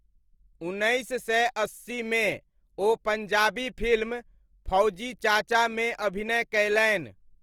उन्नैस सय अस्सीमे ओ पञ्जाबी फिल्म 'फौजी चाचा' मे अभिनय कयलनि।